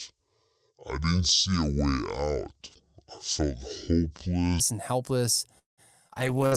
I didn't see a way out. I felt hopeless and helpless. I was a 26 year old college